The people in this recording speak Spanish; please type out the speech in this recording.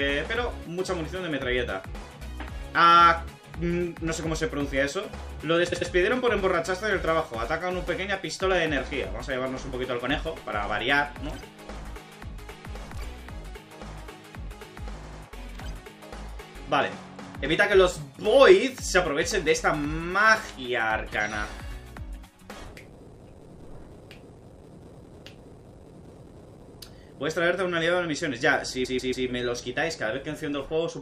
eh, pero mucha munición de metralleta. Ah, mm, no sé cómo se pronuncia eso. Lo despidieron por emborracharse del trabajo. Ataca con una pequeña pistola de energía. Vamos a llevarnos un poquito al conejo para variar, ¿no? Vale. Evita que los boys se aprovechen de esta magia arcana. Puedes traerte una aliado de misiones. Ya, si me los quitáis cada vez que enciendo el juego es un